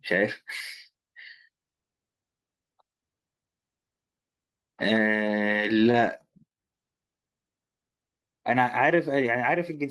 مش عارف آه لا انا عارف يعني عارف الجنسيه